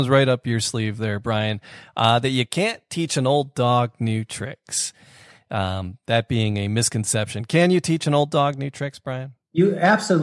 right up your sleeve there, Brian. Uh, that you can't teach an old dog new tricks. Um, that being a misconception. Can you teach an old dog new tricks, Brian? You absolutely